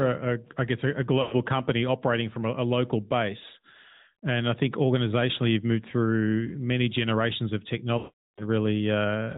are a, a, I guess, a, a, global company operating from a, a local base. And I think organizationally, you've moved through many generations of technology, really, uh,